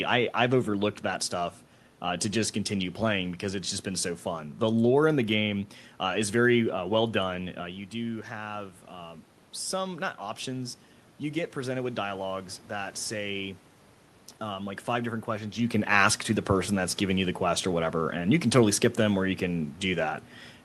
I I've overlooked that stuff. Uh, to just continue playing because it's just been so fun. The lore in the game uh, is very uh, well done. Uh, you do have uh, some, not options, you get presented with dialogues that say, um, like five different questions you can ask to the person that's giving you the quest or whatever, and you can totally skip them or you can do that.